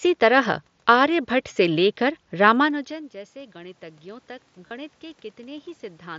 तरह आर्यभट्ट से लेकर रामानुजन जैसे गणितज्ञों तक गणित के कितने ही सिद्धांतों